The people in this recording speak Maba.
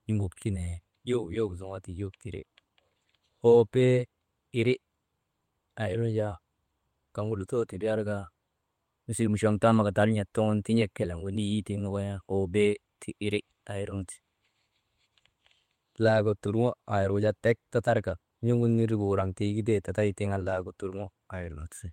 suŋok ti nee, yow zoŋoo tiŋ andaka yow tiri irnu ti, hoobee iri aa irnu jaa kaŋgu lutoo tindriyar kaa, misil muchoŋ taamaka tin̰ek kelen weneyii tiŋ nokoy nu andaka hobee iri aa irnu ti, aa irgu jaa tek tatarka n̰oŋun nindrigu wuraŋ tiigide tatay tiŋ andaka laaga turŋo aa irnu ti,